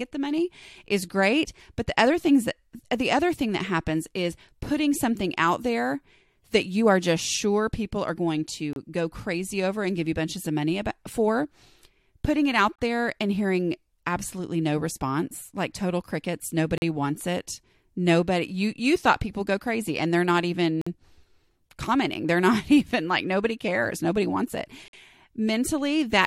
get the money is great but the other things that the other thing that happens is putting something out there that you are just sure people are going to go crazy over and give you bunches of money about, for putting it out there and hearing absolutely no response like total crickets nobody wants it nobody you you thought people go crazy and they're not even commenting they're not even like nobody cares nobody wants it mentally that